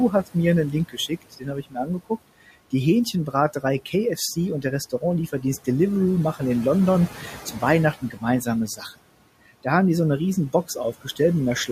hast mir einen Link geschickt, den habe ich mir angeguckt. Die Hähnchenbraterei KFC und der Restaurantlieferdienst Deliveroo machen in London zu Weihnachten gemeinsame Sache. Da haben die so eine riesen Box aufgestellt mit einer